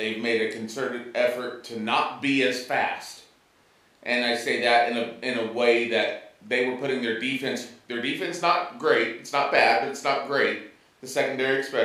They've made a concerted effort to not be as fast. And I say that in a in a way that they were putting their defense, their defense not great, it's not bad, but it's not great. The secondary